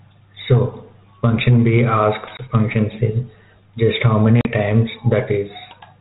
So, Function B asks Function C just how many times that is.